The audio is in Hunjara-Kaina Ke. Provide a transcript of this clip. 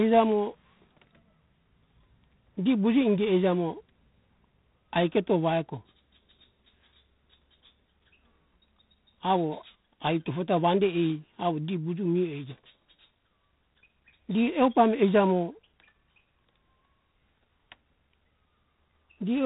Eija mo gi wuji ingi eija mo aiketo waeko awo ai tofo ta wandi e awo di buju mire ija di eupa mi euja mo gi